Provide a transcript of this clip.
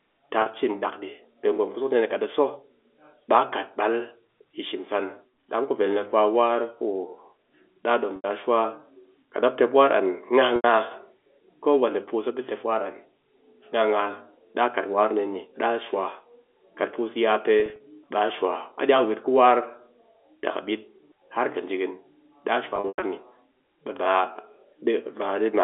ta cin dak di, pee. gwom kusuk dee kat a so baa kat bal yi shimsan. Ɗang ku vel ni a war, kat mop tep war an gaa gaa, ko wan ne puus mop di tep war an gaa gaa, daa kat war dee ni daa shuwa, kat puus ya pe baa shuwa kat daa wit ku war daga bit har kɨjikin daa shuwa war ni ɓe ba ɗi, ba ɗi ma